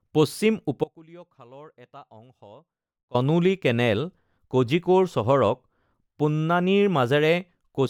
পশ্চিম-উপকূলীয় Connolly canal Kozhikode চহৰক পোন্নানিৰ মাজেৰে